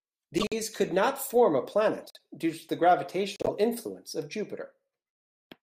These could not form a planet due to the gravitational influence of Jupiter.